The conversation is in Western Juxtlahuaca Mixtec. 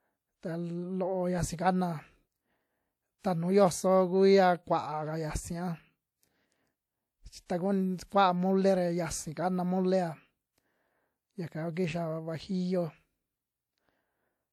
ta loo yiasi kanaa, ta nuu yoso kuya kua'ka yasia, chi takun su kuaa mole ra yasi kana mole'a yaka kua kixia guajillo.